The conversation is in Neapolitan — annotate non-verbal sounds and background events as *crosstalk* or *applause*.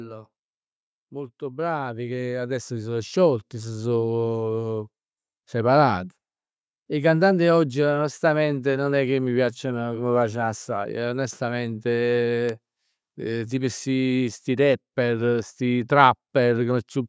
molto bravi che adesso si sò sciolti, si sò *hesitation* separati. 'E cantanti 'e oggi onestamente nun è che mmi piacciono, ca m' piaceno assaje, onestamente *hesitation* tipo sti sti rapper, sti trapper, cà so chiù